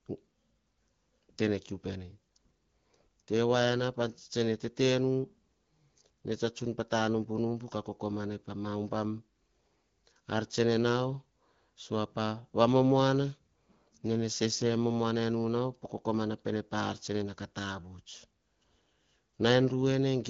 tene kiu. Tevoina pa tse ne tsun patanubunubu, kokomanai pah ubam ar tsene nao. Pava momoana na sese enu nauo poh kokomana pe pah ar tsene nau kah tavuts. Nao en ruene